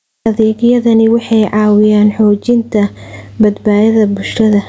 Adeegyadani waxay caawiyaan xoojinta badbaadada bulshada.